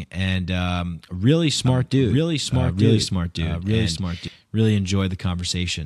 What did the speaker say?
and um, really smart dude. Uh, really smart dude, and really enjoyed the conversation.